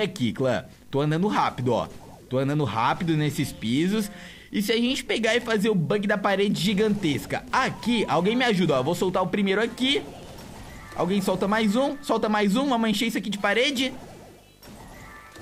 aqui, clã. Tô andando rápido, ó. Tô andando rápido nesses pisos e se a gente pegar e fazer o bug da parede gigantesca? Aqui, alguém me ajuda, ó. Vou soltar o primeiro aqui. Alguém solta mais um. Solta mais um. Vamos encher isso aqui de parede.